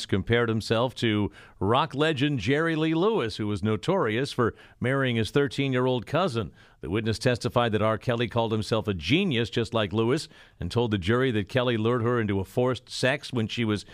compared himself to rock legend Jerry Lee Lewis, who was notorious for marrying his 13-year-old cousin. The witness testified that R. Kelly called himself a genius, just like Lewis, and told the jury that Kelly lured her into a forced sex when she was